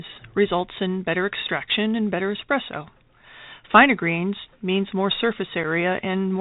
results in better extraction and better espresso. Finer greens means more surface area and more